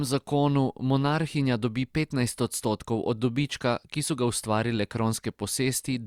zakonu monarhinja dobi petnajst odstotkov od dobička, ki so ga ustvarile kronske posesti